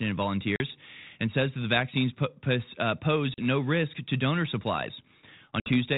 volunteers and says that the vaccines uh, pose no risk to donor supplies. On Tuesday,